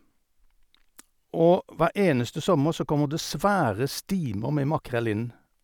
Og hver eneste sommer så kommer det svære stimer med makrell inn